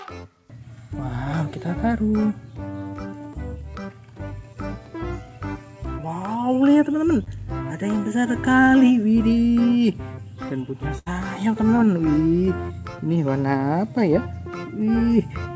wow kita taruh wow lihat teman-teman ada yang besar sekali widih dan punya sayap teman-teman wih ini warna apa ya wih